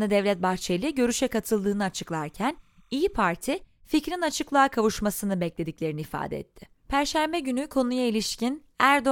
Devlet Bahçeli görüşe katıldığını açıklarken, İyi Parti, fikrin açıklığa kavuşmasını beklediklerini ifade etti. Perşembe günü konuya ilişkin Erdoğan